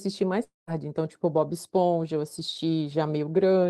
assistir mais tarde. Então, tipo, Bob Esponja, eu assisti já meio